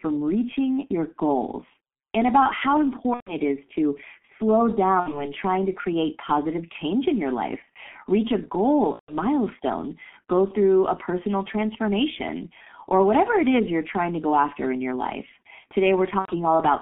from reaching your goals and about how important it is to slow down trying to create positive change in your life, reach a goal milestone, go through a personal transformation, or whatever it is you're trying to go after in your life. Today, we're talking all about